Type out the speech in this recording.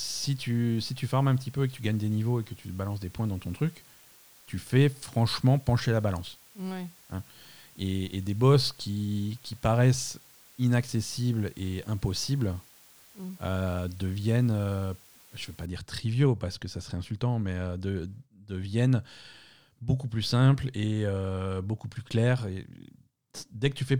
si tu, si tu farmes un petit peu et que tu gagnes des niveaux et que tu balances des points dans ton truc, tu fais franchement pencher la balance. Hein. et, des boss qui, qui, paraissent inaccessibles et impossibles mm. euh, deviennent je ne veux pas dire triviaux parce que ça serait insultant, mais euh, deviennent beaucoup plus simples et euh, beaucoup plus clairs. dès que tu fais